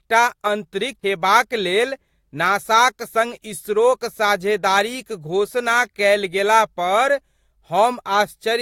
एकटा अंतरिक्ष पठेबाक लेल नासाक सङ्ग इसरोक साझेदारीक घोषणा कएल गेला पर हम